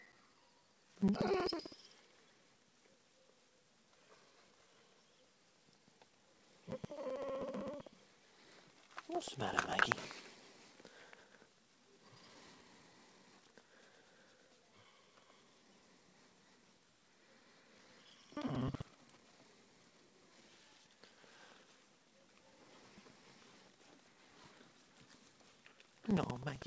Mm-hmm. What's the matter, Maggie? Mm. No, Maggie.